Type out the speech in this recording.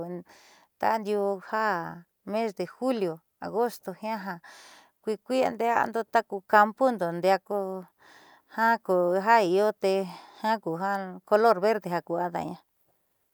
tandiuú ja mes de julio, agosto jiaa kuii kuii nde'eando ta ku campondo diaa ku jiia kuja io color verde jaku ada'aña.